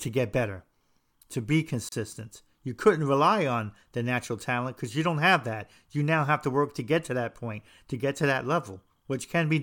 to get better, to be consistent, you couldn't rely on the natural talent because you don't have that. You now have to work to get to that point, to get to that level, which can be